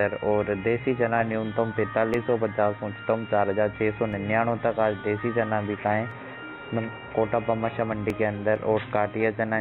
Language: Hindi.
और देसी चना न्यूनतम पैंतालीस सौ पचास उच्चतम चार हज़ार छः सौ निन्यानवे तक आज देसी चना बिकाएँ कोटा पमाशा मंडी के अंदर और काटिया चना